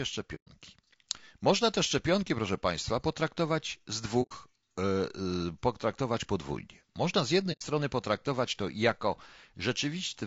szczepionki. Można te szczepionki, proszę Państwa, potraktować z dwóch E, e, potraktować podwójnie. Można z jednej strony potraktować to jako rzeczywisty